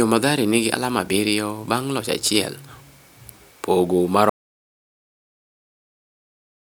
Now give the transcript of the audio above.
Mathare nigi alama abiriyo bang' loch achiel, pogo marom